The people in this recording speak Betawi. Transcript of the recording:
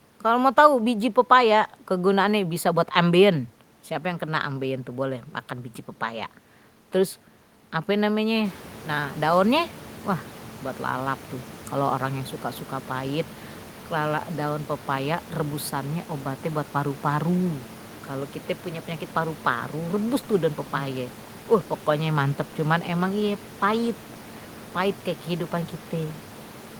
kalau mau tahu biji pepaya kegunaannye bisa buat ambeien siapa yang kena ambeien tuh boleh makan biji pepaya terus apa namanya nah daunnya wah buat lalap tuh kalau orang yang suka suka pahit daun pepaya rebusannya obatnya buat paru-paru kalau kite punya penyakit paru-paru rebus tuh dan pepaya wah pokoknya mantap cuman emang iye pahit, pahit kayak kehidupan kita.